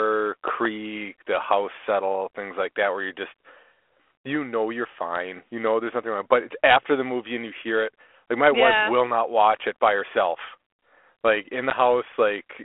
creak, the house settle, things like that, where you're just you know you're fine. You know there's nothing wrong. But it's after the movie and you hear it. Like my yeah. wife will not watch it by herself. Like in the house, like,